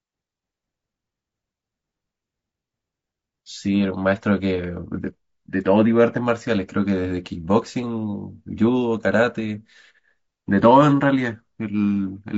sí, era un maestro que de, de todo tipo de artes marciales, creo que desde kickboxing, judo, karate. De todo en realidad, el, el